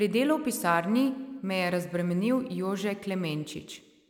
Pri delu v pisarni me je razbremenil Jože Klemenčič.